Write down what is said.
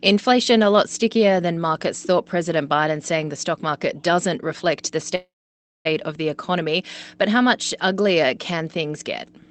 inflation a lot stickier than markets thought. President Biden saying the stock market doesn't reflect the state of the economy. But how much uglier can things get?